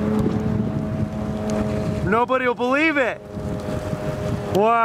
Nobody will believe it.